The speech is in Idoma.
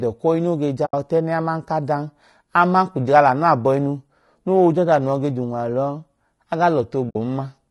ẹdọ kọyi no jahọ t’ene aman k’adan, aman kujela la nu aboinu noojodano ge j’unwalu lọọn aga lọtu ogbonma.